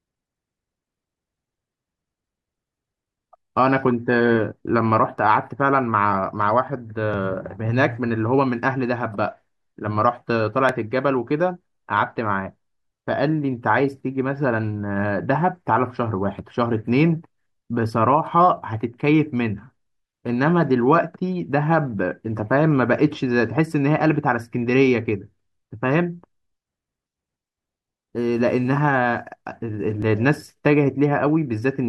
اه انا كنت آه، لما رحت قعدت فعلا مع مع واحد آه، هناك من اللي هو من اهل دهب بقى لما رحت آه، طلعت الجبل وكده قعدت معاه فقال لي انت عايز تيجي مثلا آه، دهب تعالى في شهر واحد في شهر اتنين بصراحة هتتكيف منها انما دلوقتي دهب انت فاهم ما بقتش زي- تحس ان هي قلبت على اسكندرية كده انت فاهم إيه، لانها ال- ال- الناس اتجهت ليها قوي بالذات ان